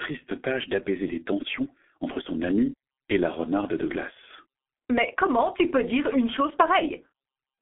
triste tâche d'apaiser les tensions entre son ami et la renarde de glace. Mais comment tu peux dire une chose pareille